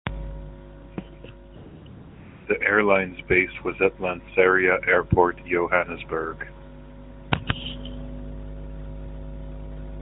The airline's base was at Lanseria Airport, Johannesburg.